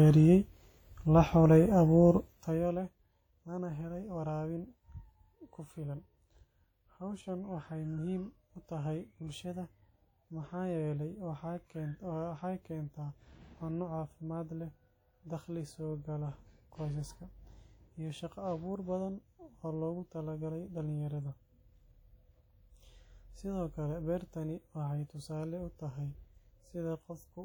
diyaariyey, la xulay abuur tayo leh, lana helay waraabin ku filan. Hawshan waxay muhiim u tahay bulshada maxaa yeelay waxay keentaa cunno caafimaad leh, dakhli soo gala qoysaska, iyo shaqo abuur badan oo loogu talagalay dhallinyarada. Sidoo kale beertani waxay tusaale u tahay sida qofka